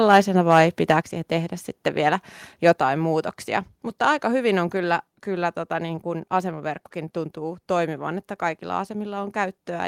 sellaisena vai pitääkö siihen tehdä sitten vielä jotain muutoksia. Mutta aika hyvin on kyllä, kyllä tota niin kuin asemaverkkokin tuntuu toimivan, että kaikilla asemilla on käyttöä